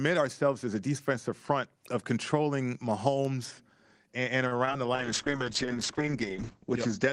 ourselves as a defensive front of controlling Mahomes and, and around the line of scrimmage in the screen game, which yep. is